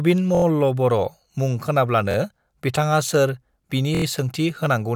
नबिन मल्ल बर मुं खोनाब्लानो बिथाङा सोर बिनि सोंथि होनांगौनि